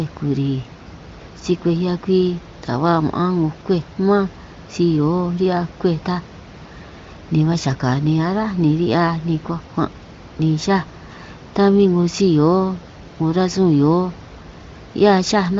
kuri si kwej hia kwi, ta ba ma'an 'ngo kwej man si hio ri'hia kwej ta ni ba chaka ni ará ni ri'hia, ni kuan' kuan' ni cháj ta bin 'ngo si hio 'ngo rasun hio 'hiá cháj